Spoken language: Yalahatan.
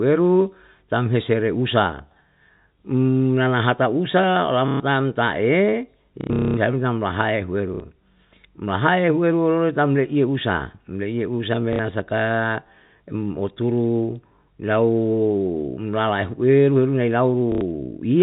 eru tamse hereusa um nanahatausa lamatam tae yamhesem naham lahae huheru, lahae huheru rutam yehusa lehu yehusa me nasaka um uturu lau lala uheru heru lau